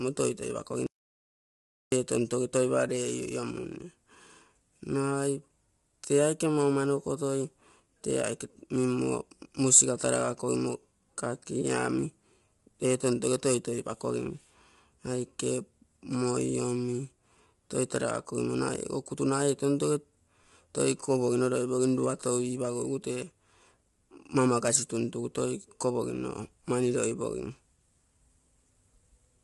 toitoipakogin tee tontoge toiparei iniomunne. Nagai tee aike amanoko toi minmo musiga taragakogimo kakia omi tontoge tantakogin. Ee aike moi omi ta taragakogimo, nagai ee kukutu nagai ee tontoge toi kopogino loipogin lua tou ipaguigu mamakasi tuntugu toi kopogino mani loipogin.